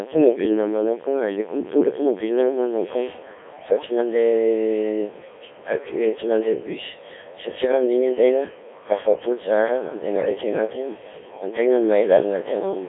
tômôbilina magnokana aleoko mitondra tômôbilina magnôkana fa tsy mande tax- tsy mande bus satrià amin'igny antegna hafapo tsara antegna rery agnatiny antegna no mahay lalagna tiàna